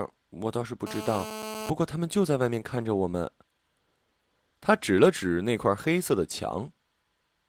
我倒是不知道。不过他们就在外面看着我们。”他指了指那块黑色的墙。